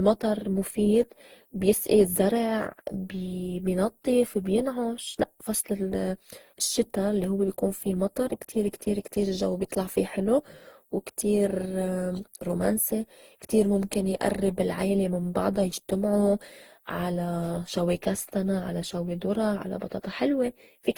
المطر مُفيد بيسئي الزّرع، بي- بي نضّف، بينعُش لأ فصل الشّتا الّي هوّ بيكون في مطر كتير- كتير- كتير الجّو بيطلع في حلو وكتير رومانسي كتير مُمكن يئرّب العيلة من بعضا يجتمعو على شوي كاستنا، على شوي دُرة، على بطاطة حلوة، في